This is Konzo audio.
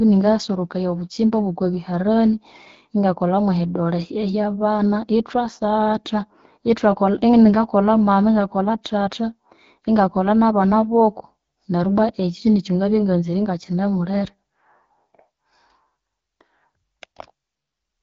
iningasorokaya obukyimba byokwabiharani ingakolha mwehidole ehyabana. Ithwasatha ithwakolha iningakolha mama ingakolha thatha ingakolha nabana boko. Neryu ibwa ekyu nikyangabya nganzire ingakyine mwana mulhere